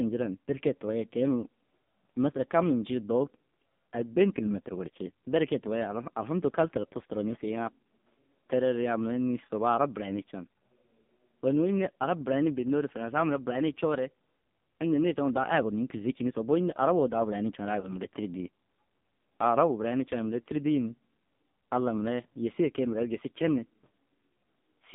jiran berke ye tuwai ye kei ma metira kam num ncii dowu arbêin kîlometir gor cii. Berke ye tuwai ye alha alhamdûu kas tira. Tus turonii fiiŋaa terig riyaa mire înni soboo arab burainii ciiŋa. Bo nuu înni arab burainii bênnoore firãsaa mire burainii coore inta nêe taŋoo daa ai gor nuŋu kîzei cînni soboo înni? Arabuu daa burainii ciŋa raa ai mire sîri dîi. Au arabuu busa yinii ciŋa mire tîrdii ni Alla mire i yêsire kee mire ru gisi cen ni